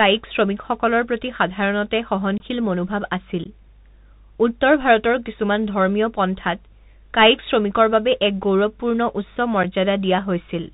কায়িক শ্ৰমিকসকলৰ প্ৰতি সাধাৰণতে সহনশীল মনোভাৱ আছিল, উত্তৰ ভাৰতৰ কিছুমান ধৰ্মীয় পন্থাত কায়িক শ্ৰমিকৰ বাবে এক গৌৰৱপূৰ্ণ উচ্চ মৰ্যাদা দিয়া হৈছিল।